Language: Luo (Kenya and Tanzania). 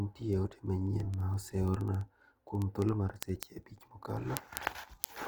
nitie ote manyien ma ose orna kuom thuolo mar seche abich mokalo?